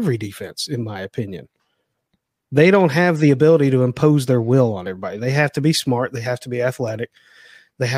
every defense, in my opinion. They don't have the ability to impose their will on everybody. They have to be smart. They have to be athletic. They have